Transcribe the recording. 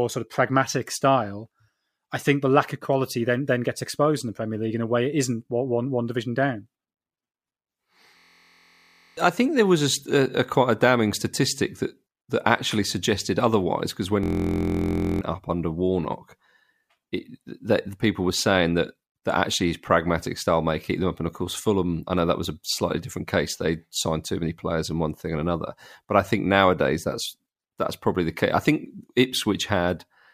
sort of pragmatic style, I think the lack of quality then then gets exposed in the Premier League in a way it isn't what one one division down. I think there was a, a, quite a damning statistic that that actually suggested otherwise. Because when up under Warnock, it, that people were saying that that actually his pragmatic style may keep them up. And of course, Fulham, I know that was a slightly different case. They signed too many players in one thing and another. But I think nowadays that's that's probably the case. I think Ipswich had